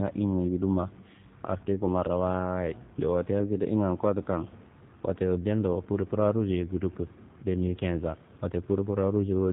ikan guduma ardiku marawayid yuwu wote akedo ikan kotukan, wote dindo kur kura ruše kuduku de mil kinza, wote kur kura rušeye woli